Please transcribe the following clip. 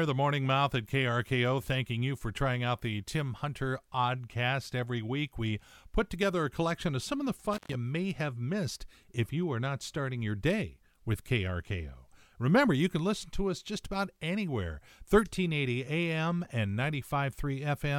the morning mouth at KRKO, thanking you for trying out the Tim Hunter Oddcast every week. We put together a collection of some of the fun may have missed if you are not starting your day with KRKO. Remember, you can listen to us just about anywhere 1380 AM and 95.3 FM